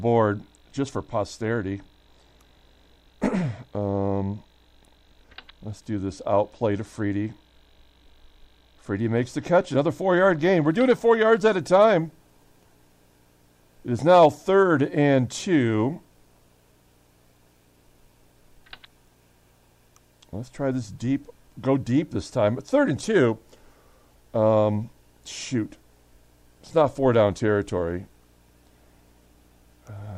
board just for posterity. um, let's do this outplay to Freedy. Freedy makes the catch. Another four yard gain. We're doing it four yards at a time. It is now third and two. Let's try this deep. Go deep this time. But third and two. Um, shoot. It's not four down territory.